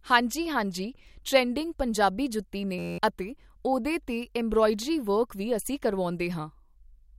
ਹਾਂਜੀ ਹਾਂਜੀ ਟਰੈਂਡਿੰਗ ਪੰਜਾਬੀ ਜੁੱਤੀ ਨੇ ਅਤੇ ਉਹਦੇ 'ਤੇ ਐੱਮਬ੍ਰੋਆਈਡਰੀ ਵਰਕ ਵੀ ਅਸੀਂ ਕਰਵਾਉਂਦੇ ਹਾਂ